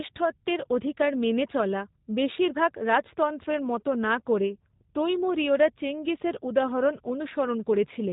জ্যেষ্ঠত্বের অধিকার মেনে চলা, বেশিরভাগ রাজতন্ত্রের মতো না করে, তৈমুরীয়রা চেঙ্গিসের উদাহরণ অনুসরণ করেছিলেন,